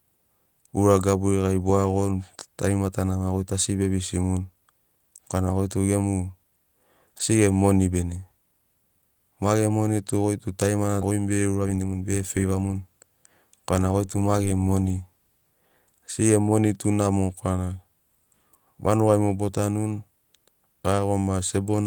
ura gaburi gari bo iagoni tarimatana maki goi tu asi be bisi iagimuni korana goi tu gemu asi gemu moni bene ma gemu moni tu goi tu tarimana goi mogo bege uravinimuni bege feivamuni korana goi tu ma gemu moni. Asi gemu moni tu namo korana vanugai mogo bo tanuni garagomu maki sebona